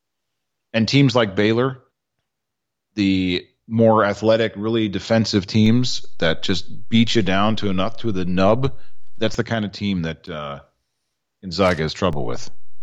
And teams like Baylor, the more athletic, really defensive teams that just beat you down to enough to the nub, that's the kind of team that uh, Gonzaga has trouble with.